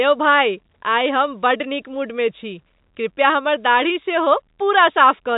यौ भाइ। आइ हम बड्ड नीक मूडमे छी। कृपया हमर दाढ़ी सेहो पूरा साफ कऽ